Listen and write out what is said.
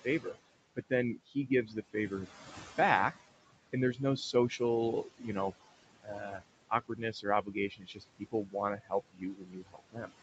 favor, but then he gives the favor back and there's no social, you know, uh, awkwardness or obligation. It's just people want to help you when you help them.